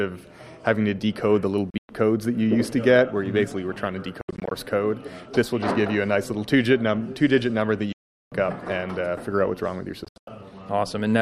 of having to decode the little beep codes that you used to get, where you basically were trying to decode Morse code. This will just give you a nice little two-digit num two number that you look up and uh, figure out what's wrong with your system. Awesome. And that,